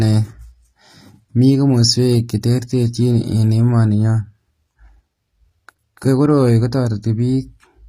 nemii komoswek cheterterchin en emoni nyon, ko koroi kotoreti biik